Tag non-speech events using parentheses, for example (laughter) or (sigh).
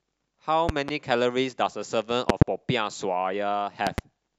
how many calories does a (unintelligible) of Popiah Sayur have